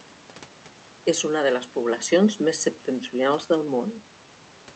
És una de les poblacions més septentrionals del món.